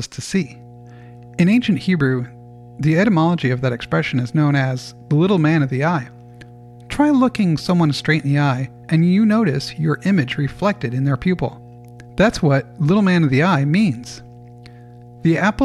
us to see. In ancient Hebrew, the etymology of that expression is known as the little man of the eye. Try looking someone straight in the eye, and you notice your image reflected in their pupil. That's what little man of the eye means. The apple